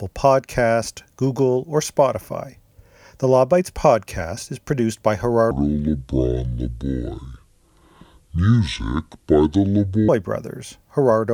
Podcast, Google, or Spotify. The Law Bytes podcast is produced by Gerardo LeBron Laboy. Music by the Laboy brothers, Gerardo